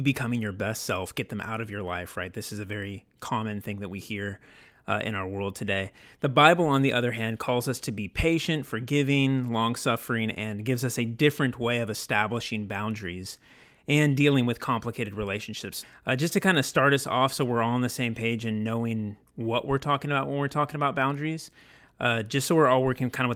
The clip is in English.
becoming your best self, get them out of your life, right? This is a very common thing that we hear uh, in our world today. The Bible, on the other hand, calls us to be patient, forgiving, long suffering, and gives us a different way of establishing boundaries and dealing with complicated relationships. Uh, just to kind of start us off so we're all on the same page and knowing what we're talking about when we're talking about boundaries. Uh, just so we're all working kind of with